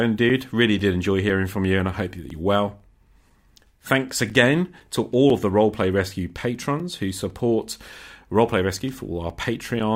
dude. Really did enjoy hearing from you, and I hope that you're well. Thanks again to all of the Roleplay Rescue patrons who support Roleplay Rescue for all our Patreon,